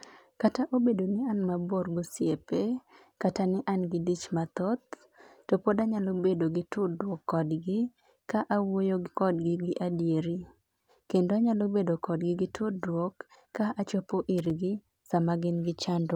Kata obedo ni an mabor gi osiepe, kata ni an gi dich mathoth, to pod anyalo bedo gi tudruok kodgi ka awuoyo kodgi gi adieri. Kendo anyalo bedo kodgi gi tudruok ka achopo ir gi sama gin gi chandruok